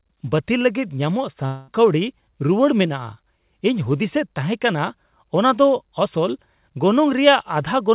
! ᱵᱟᱹᱛᱤᱞ ᱞᱟᱹᱜᱤᱫ ᱧᱟᱢᱚᱜ ᱥᱟᱱᱟᱢ ᱠᱟᱹᱣᱰᱤ ᱨᱩᱣᱟᱹᱲ ᱢᱮᱱᱟᱜᱼᱟ, ᱤᱧ ᱦᱩᱫᱤᱥᱮᱫ ᱛᱟᱦᱮ ᱠᱟᱱᱟ ᱚᱱᱟ ᱫᱚ ᱟᱥᱚᱞ ᱜᱚᱱᱚᱝ ᱨᱮᱭᱟᱜ ᱟᱫᱷᱟ